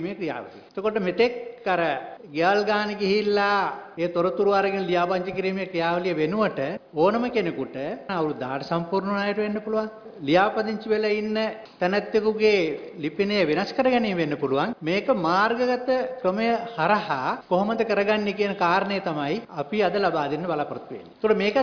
වීමේ ක්‍රියාවලිය. එතකොට මෙතෙක් අර ගෙවල් ගාන ගිහිල්ලා ඒ තොරතුරු අරගෙන ලියාපදිංචි කිරීමේ ක්‍රියාවලිය වෙනුවට ඕනම කෙනෙකුට අවුරුදු 10ට සම්පූර්ණ ණයට වෙන්න පුළුවන්. ලියාපදිංචි වෙලා ඉන්න තැනැත්තෙකුගේ ලිපිනය වෙනස් කර ගැනීම වෙන්න පුළුවන්. මේක මාර්ගගත ක්‍රමය හරහා කොහොමද කරගන්නේ කියන කාරණේ තමයි අපි අද ලබා දෙන්න බලාපොරොත්තු වෙන්නේ. ඒතකොට මේකත්